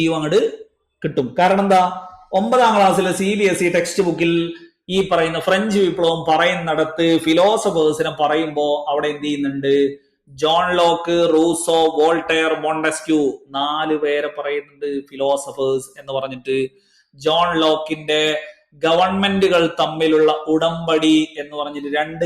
അങ്ങോട്ട് കിട്ടും കാരണം എന്താ ഒമ്പതാം ക്ലാസ്സിലെ C B S E text ബുക്കിൽ ഈ പറയുന്ന ഫ്രഞ്ച് വിപ്ലവം പറയുന്നിടത്ത് ഫിലോസഫേഴ്സിനെ പറയുമ്പോൾ അവിടെ എന്ത് ചെയ്യുന്നുണ്ട് John Locke Rousseau Voltaire Montesquieu നാല് പേരെ പറയുന്നുണ്ട് ഫിലോസഫേഴ്സ് എന്ന് പറഞ്ഞിട്ട് ജോൺ ലോക്കിന്റെ ഗവൺമെന്റുകൾ തമ്മിലുള്ള ഉടമ്പടി എന്ന് പറഞ്ഞിട്ട് രണ്ട്